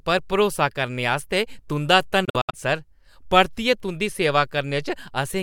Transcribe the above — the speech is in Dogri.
पर भरोसा करने आस्तै तुंʼदा धन्नवाद, सर। परतियै तुंʼदी सेवा करने च असें